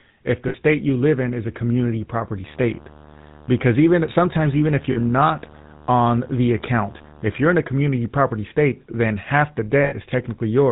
if the state you live in is a community property state because even sometimes even if you're not on the account if you're in a community property state then half the debt is technically yours